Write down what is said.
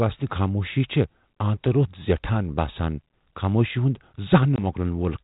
واجینہِ خاموشی چھے ٲنتہٕ رۄس زیٹھان باسان ، خاموشی ہُند زانہہ نہٕ موكلن وول